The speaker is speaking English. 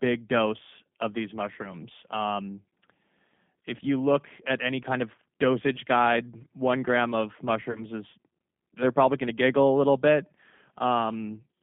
big dose of these mushrooms. Um, if you look at any kind of dosage guide, one gram of mushrooms is, they're probably going to giggle a little bit. Um,